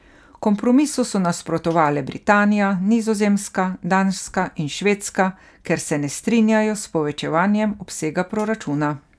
Kompromisu so nasprotovale Britanija, Nizozemska, Danska in Švedska, ker se ne strinjajo z povečevanjem obsega proračuna.